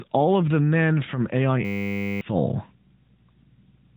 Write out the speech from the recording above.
All of the men from Ai Bethel